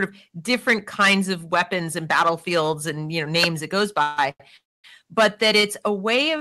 of different kinds of weapons and battlefields and you know names it goes by but that it's a way of